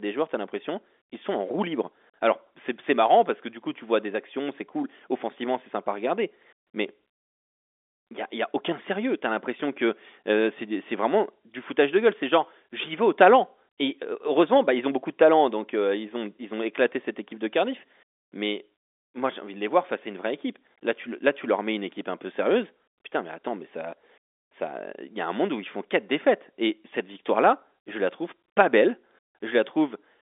des joueurs, tu as l'impression, ils sont en roue libre. Alors, c'est marrant parce que du coup, tu vois des actions, c'est cool. Offensivement, c'est sympa à regarder. Mais il n'y a, a, aucun sérieux. Tu as l'impression que euh, c'est vraiment du foutage de gueule. C'est genre, j'y vais au talent. Et euh, heureusement, bah, ils ont beaucoup de talent, donc euh, ils, ont, ils ont éclaté cette équipe de Cardiff. Mais moi, j'ai envie de les voir face à une vraie équipe. Là tu, là, tu leur mets une équipe un peu sérieuse. Putain, mais attends, mais ça, il y a un monde où ils font quatre défaites. Et cette victoire-là, je la trouve pas belle. Je la trouve